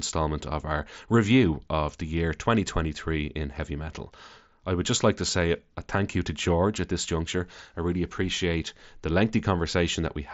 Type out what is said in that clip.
installment of our review of the year 2023 in heavy metal. I would just like to say a thank you to George at this juncture. I really appreciate the lengthy conversation that we